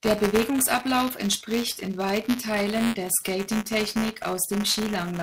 Der Bewegungsablauf entspricht in weiten Teilen der Skating-Technik aus dem Skilanglauf.